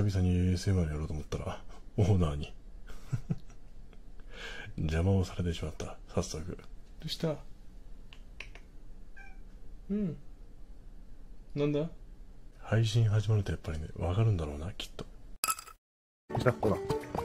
々に ASMR やろうと思ったら、オーナーに 邪魔をされてしまった、早速。どうしたうん。なんだ配信始まるとやっぱりね、わかるんだろうな、きっと。どうしたオーナー